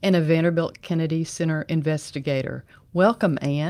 and a Vanderbilt Kennedy Center investigator. Welcome, Ann.